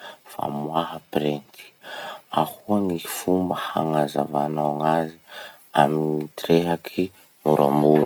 famoaha printy? Ahoa gny fomba hagnazavanao gn'azy amy ty rehaky moramora.